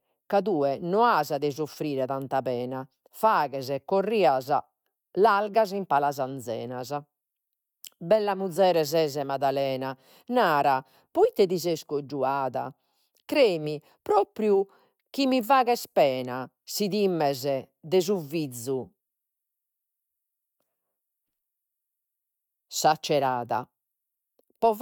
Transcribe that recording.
ca tue no as de suffrire tanta pena, faghes corrias largas in palas anzenas. Bella muzere ses Madalena. Nara, proite ti ses cojuada. Creemi propriu chi mi faghes pena, si times de su fizu accerada pro